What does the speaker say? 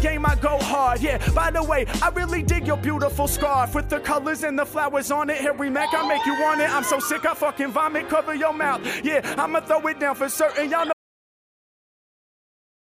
game, I go hard. Yeah, by the way, I really dig your beautiful scarf with the colors and the flowers on it. Harry Mack, I make you want it. I'm so sick, I fucking vomit. Cover your mouth. Yeah, I'ma throw it down for certain. Y'all know We're